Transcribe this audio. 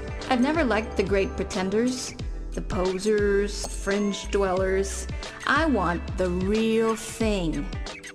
I've never liked the great pretenders, the posers, fringe dwellers. I want the real thing.